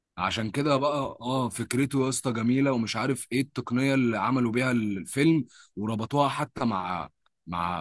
عشان كده بقى اه فكرته يا اسطى جميله ومش عارف ايه التقنيه اللي عملوا بيها الفيلم وربطوها حتى مع مع